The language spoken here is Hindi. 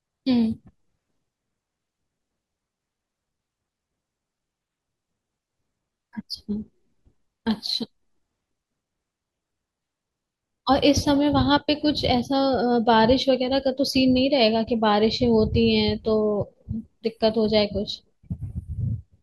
हम्म अच्छा अच्छा और इस समय वहां पे कुछ ऐसा अ, बारिश वगैरह का तो सीन नहीं रहेगा कि बारिशें होती हैं तो दिक्कत हो जाए कुछ